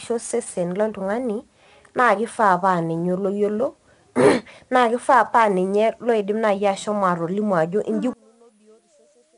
o sesen loltung'ano naa keishaa naa ninye oyiolo, naa keifaa naa ninye olo alimu ajo inchi eikununo